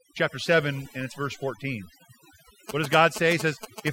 chapter 7, and it's verse 14. What does God say? He says, If